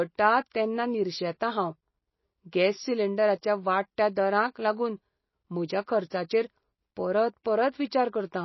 उगडटां तेन्ना निरशेतां हांव. गॅस सिलिंडराच्या वाडट्या दरांक लागून म्हज्या खर्चाचेर परत परत विचार करतां हांव.